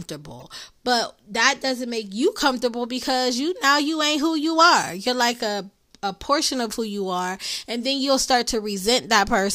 comfortable but that doesn't make you comfortable because you now you ain't who you are you're like a a portion of who you are and then you'll start to resent that